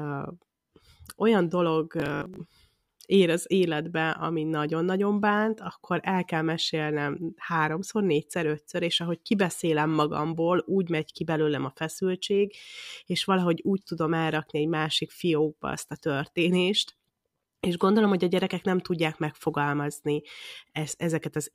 ö, olyan dolog ér az életbe, ami nagyon-nagyon bánt, akkor el kell mesélnem háromszor, négyszer, ötször, és ahogy kibeszélem magamból, úgy megy ki belőlem a feszültség, és valahogy úgy tudom elrakni egy másik fiókba azt a történést, és gondolom, hogy a gyerekek nem tudják megfogalmazni ez, ezeket az